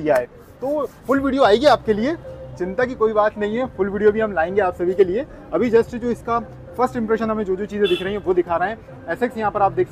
दिया है तो फुल वीडियो आएगी आपके लिए चिंता की कोई बात नहीं है फुल वीडियो भी हम लाएंगे आप सभी के लिए अभी जस्ट जो इसका फर्स्ट इंप्रेशन हमें जो जो चीज़ें दिख रही हैं वो दिखा रहे हैं एस एक्स यहाँ पर आप देख